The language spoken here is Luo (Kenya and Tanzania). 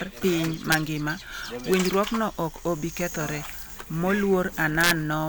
piny mangima, winjruokno ok obi kethore,” moluor Annan